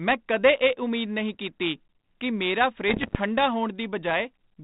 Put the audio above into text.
ਮੈਂ ਕਦੇ ਇਹ ਉਮੀਦ ਨਹੀਂ ਕੀਤੀ ਕਿ ਮੇਰਾ ਫਰਿੱਜ ਠੰਢਾ ਹੋਣ ਦੀ ਬਜਾਏ